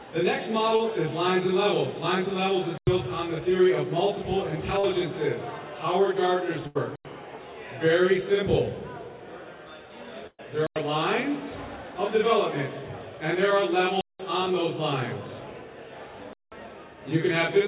The next model is lines and levels. Lines and levels is built on the theory of multiple intelligences, Howard Gardner's work. Very simple. There are lines of development, and there are levels on those lines. You can have